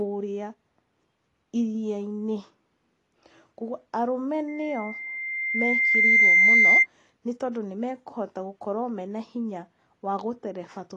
kũrĩa iria-inĩ ,koguo arũme nĩo mekĩrĩirwo mũno nĩ tondũ nĩ mekũhota gũkorwo mena hinya wa gũtereba